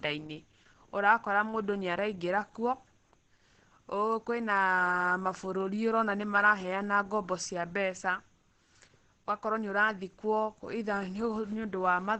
nenda-inĩ, ũrakora mũndũ nĩ araingĩra kuo, kwĩna mabũrũri ũrona maraheana ngombo cia mbeca, ũgakora nĩ ũrathiĩ kuo either nĩ ũndũ wa